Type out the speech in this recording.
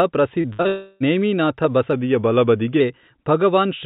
ಪ್ರಸಿದ್ಧ ನೇಮಿನಾಥ ಬಸದಿಯ ಬಲಬದಿಗೆ ಭಗವಾನ್